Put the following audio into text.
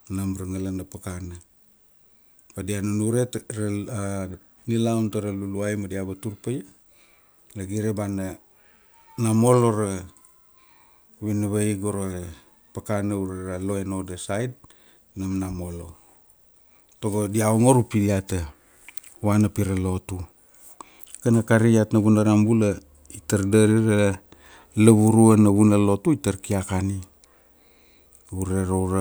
Nam ra ngala na pakana, ba dia nunure takral a nilaun tara luluai ma dia vatur pa ia, na gire ba na na molo ra vanavai gora pakana ure ra lo en oda sait, nam na molo. Tago dia ongor upi diata vana pira lotu. kan akari iat navunaram bula, itar dari ra lavurua na vuna lotu itar ki akani, ure raura